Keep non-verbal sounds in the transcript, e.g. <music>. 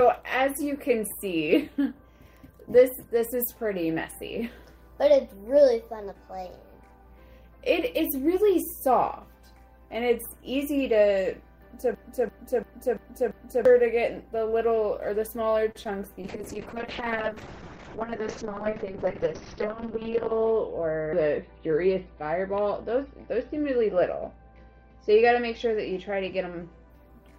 as you can see, <laughs> this this is pretty messy. But it's really fun to play. It, it's really soft and it's easy to to sure to get the little or the smaller chunks because you could have one of the smaller things like the stone wheel or the furious fireball those those seem really little so you got to make sure that you try to get them